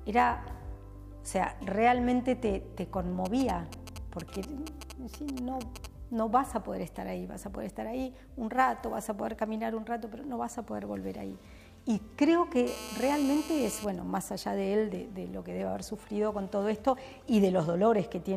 Era, o sea, realmente te, te conmovía porque sí, no no vas a poder estar ahí, vas a poder estar ahí un rato, vas a poder caminar un rato, pero no vas a poder volver ahí. Y creo que realmente es, bueno, más allá de él, de, lo que debe haber sufrido con todo esto y de los dolores que tiene